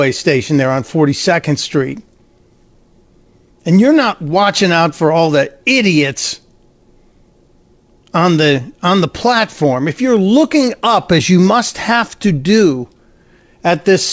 station there on 42nd Street, and you're not watching out for all the idiots on the on the platform, if you're looking up as you must have to do at this